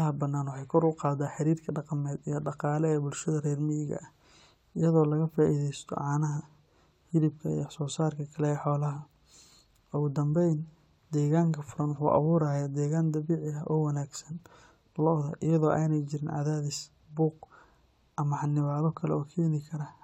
bannaan waxay kor u qaadaa xiriirka dhaqameed iyo dhaqaale ee bulshada reer miyiga ah, iyadoo laga faa’iidaysto caanaha, hilibka, iyo wax-soosaarka kale ee xoolaha. Ugu dambeyn, deegaanka furan wuxuu abuurayaa deegaan dabiici ah oo u wanaagsan lo’da, iyadoo aanay jirin cadaadis, buuq, ama xannibaado kale oo keeni kara